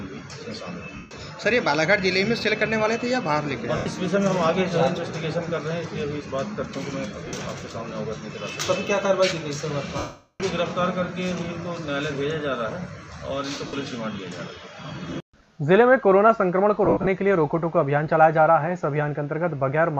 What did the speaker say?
भी इसमें शामिल सर ये बालाघाट जिले में सेल करने वाले थे या बाहर लेके इस विषय में हम आगे जो इन्वेस्टिगेशन कर रहे हैं इसलिए अभी इस बात करता हूँ कि मैं अभी आपके सामने अवगत नहीं करा सकता अभी क्या कार्रवाई की गई सर इनको गिरफ्तार करके अभी इनको न्यायालय भेजा जा रहा है और इनको पुलिस रिमांड लिया जा रहा है जिले में कोरोना संक्रमण को रोकने के लिए रोको टोको अभियान चलाया जा रहा है इस अभियान के अंतर्गत बगैर